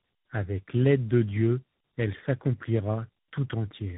Avec l’aide de Dieu, elle s’accomplira tout entière.